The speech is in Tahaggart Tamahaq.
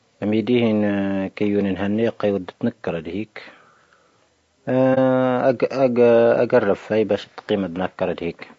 ⴰⵎⵉⴷⵉ ⵀⵢⵏ ⴽⵉⵢⵓⵏⵉⵏ ⵀⴰⵏⵢⵉ ⴽⴰⵢⵡoⴷ ⴷⵓⵜⵏⵉⴽⴽⴰⵔⴰⴷ ⵀⵉⵉⵇ. ⴰⴳⴰⵔⵔⴰⴼ ⴼⴰⵢⴻ ⴱⴰⵙ ⴷⵓⵜⵏⵉⴽⴽⴰⵔⴰⴷ ⵀⵉⵉⵇ.